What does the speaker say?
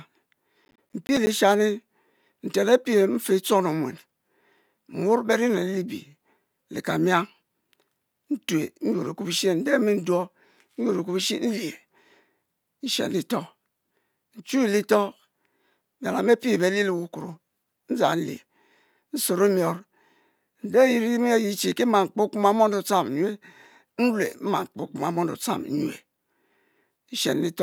mpie lishani ntem apie, n'fe e-chong le-onmuen, muor berinu le-libie la kamiang ntue nyuor ekubishi ende mmi duo nquor ekubishi nlue nshen litoh, nchu litoh miel amapie belie le-wukuro ndzang nlie, nsuro miour, nde iri anyi ki mma kpe okpoma mom le otcham nyue, nlue mma kpe okpoma e-mon nyue, nshe le itoh